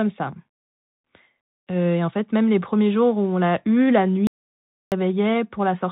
comme ça. Euh, et en fait, même les premiers jours où on l'a eu, la nuit, réveillait pour la